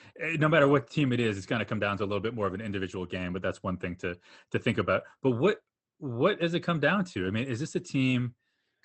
eh, no matter what team it is, it's going to come down to a little bit more of an individual game. But that's one thing to to think about. But what what does it come down to? I mean, is this a team?